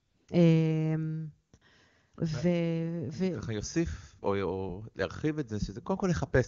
אה, אוקיי. ו... ו... אני ככה אוסיף, או להרחיב את זה, שזה קודם כל לחפש.